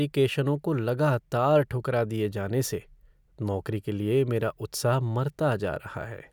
एप्लीकेशनों को लगातार ठुकरा दिये जाने से नौकरी के लिए मेरा उत्साह मरता जा रहा है।